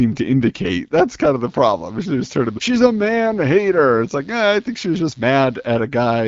seemed to indicate. That's kind of the problem. She just turned, she's a man hater. It's like, eh, I think she was just mad at a guy